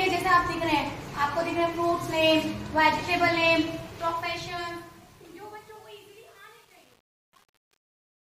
है जैसे आप दिख रहे हैं आपको दिख रहे हैं fruits name vegetable name profession जो बच्चों को इजीली आने चाहिए हर बच्चे को आनी चाहिए